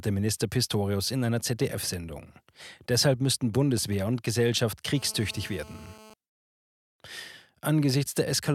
Minister Pistorius in einer ZDF-Sendung. Deshalb müssten Bundeswehr und Gesellschaft kriegstüchtig werden. Angesichts der